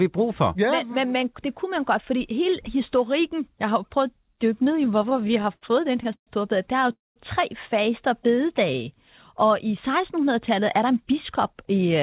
vi brug for. Ja. Men, men, men det kunne man godt godt, fordi hele historikken, jeg har jo prøvet at dykke ned i, hvorfor vi har fået den her store bed, der er jo tre faste bededage. Og i 1600-tallet er der en biskop i